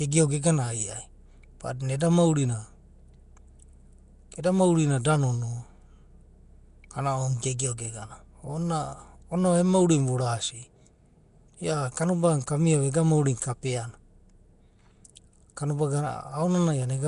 gegeo ge gana ai ai badinana eda maurinai da nonoa a’adina ounanai gegeo gegana onina emu maurina vorasia ia kanobaganai kamiava ega maurina kapeano, kano baga nai kamiava ega